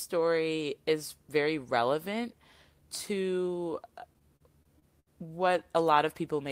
story is very relevant to what a lot of people may